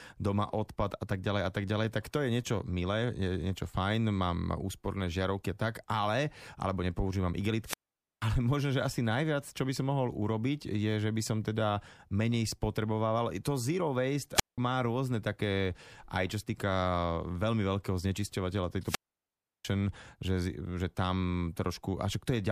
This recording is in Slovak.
doma odpad a tak ďalej a tak ďalej, tak to je niečo milé, je niečo fajn, mám úsporné žiarovky tak, ale, alebo nepoužívam igelitky, ale možno, že asi najviac, čo by som mohol urobiť, je, že by som teda menej spotrebovával. To zero waste, má rôzne také, aj čo týka veľmi veľkého znečisťovateľa tejto fashion, že, že tam trošku, a to je